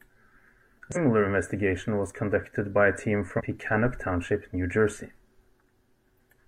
A similar investigation was conducted by a team from Pequannock Township, New Jersey.